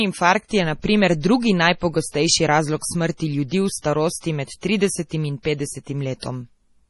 infarkt je na primer drugi najpogostejši razlog smrti ljudi v starosti med tridesetim in petdesetim letom.